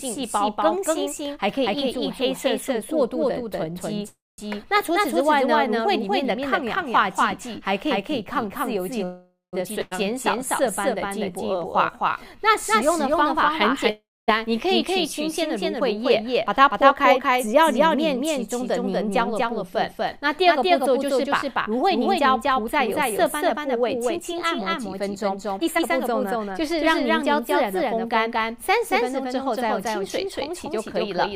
进细胞更新，还可以抑制黑色素过度的囤积。那除此之外呢，芦荟里面的抗氧化剂还可以抵抗自由基的损伤，减少色斑的进一步恶化。那使用的方法很简你可以取新鲜的芦荟叶，把它剖开，只要里面其中的凝胶的部分。那第二个步骤就是把芦荟凝胶涂在有色斑的部位，轻轻按。摩几分钟。第三个步骤呢，就是让凝胶自然的风干，三十分钟之后再用清水冲洗就可以了。